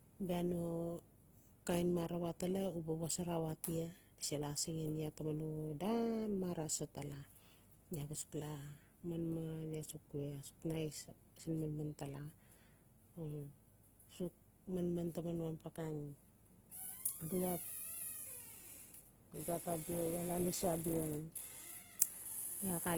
bia no kain mara watala u ba xosara wat ia di se la asingen ia taman no dan mara so tala iaa ga suk la manman suk we asuk nais siin manmantala manman taman wanpela kain di gat abia iaa la lasi abia ia xale